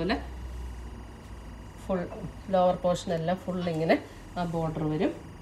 full lower portion എല്ലാം full ഇങ്ങനെ ആ ബോർഡർ വരും